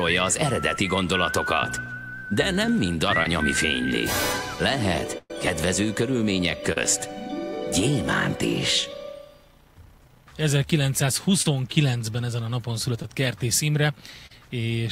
az eredeti gondolatokat. De nem mind arany, ami fényli. Lehet kedvező körülmények közt gyémánt is. 1929-ben ezen a napon született Kertész Imre, és